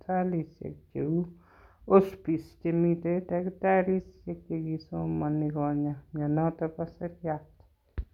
sipitalisiek cheu Hospice chemiten tagitarisiek che kisomonchi kogany mianoto bo seriat.